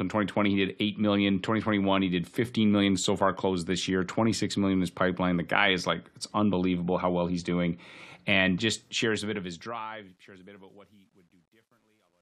in 2020, he did 8 million. 2021, he did 15 million so far closed this year, 26 million in his pipeline. The guy is like, it's unbelievable how well he's doing and just shares a bit of his drive, shares a bit about what he would do differently, although I